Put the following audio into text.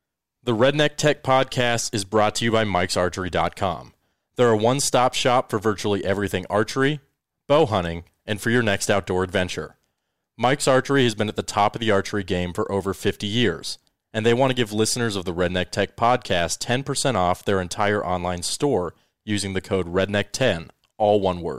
The Redneck Tech Podcast is brought to you by Mike'sArchery.com. They're a one stop shop for virtually everything archery, bow hunting, and for your next outdoor adventure. Mike's Archery has been at the top of the archery game for over 50 years, and they want to give listeners of the Redneck Tech Podcast 10% off their entire online store using the code REDNECK10, all one word.